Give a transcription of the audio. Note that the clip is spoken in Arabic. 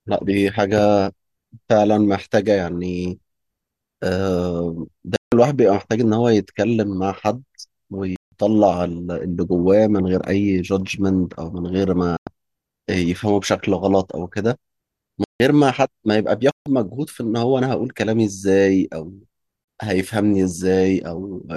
لا دي حاجه فعلا محتاجه يعني آه دايما الواحد بيبقى محتاج ان هو يتكلم مع حد ويطلع ال- اللي جواه من غير اي جادجمنت او من غير ما يفهمه بشكل غلط او كده من غير ما حد ما يبقى بياخد مجهود في ان هو انا هقول كلامي ازاي او هيفهمني ازاي او